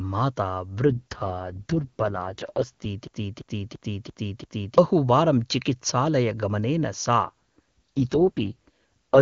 माता वृद्धा दुर्बला च अस्तीति बहुवारं चिकित्सालयगमनेन सा इतोपि